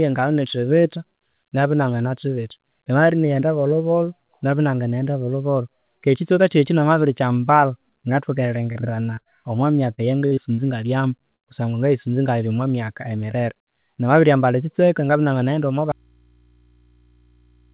namuryngabya ini thibitha, ngabya inanginathibitha. Ryamabya inighenda bolhobolho, ngabya ina nginaghenda bolhobolh. Kandi ekitsweka kyayi ekyi namabirya kyambalha, ngathoka eriringirirana omwa myaka yai eyangayisunza ingabyamo kusangwga ngayisunza ingabya omwa myaka mirere. Namabiryambalha eiktsweka ngabya inianga naghenda omwa erinyminyerera.